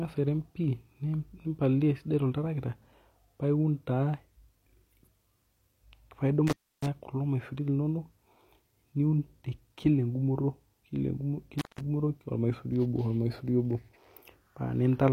ning'as airem pii ni palilia esidai too litarkita paa iun taa paa idumu kulo maisurin linono niun te kila egumo kila egumoto ormasuri obo ormasuri obl paa intalama